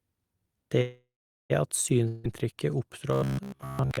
Det at synsinntrykket "oppdro" oss, var tankevekkende.